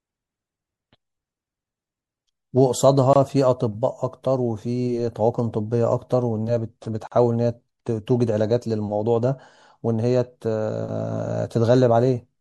وقصادها في اطباء اكتر وفي طواقم طبيه اكتر وان هي بت- بتحاول ان هي ت- توجد علاجات للموضوع ده وان هي ت- تتغلب عليه